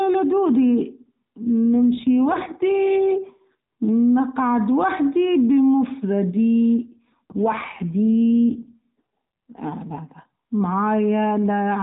ولادودي نمشي وحدييي نقعد وحدييي بمفردييي وحدييي لا لا لا معايا لا